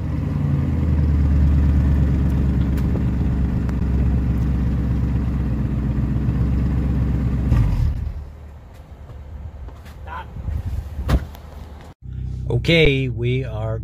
Okay, we are